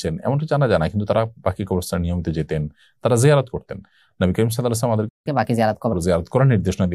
এমনটি জানা যায় না কিন্তু তারা বাকি কবরস্থান নিয়মিত যেতেন তারা জিয়ারাত করতেন নবী করিম সাল্লাহ আমাদেরকে বাকি জিয়ারাত কবর জিয়ারাত করার নির্দেশনা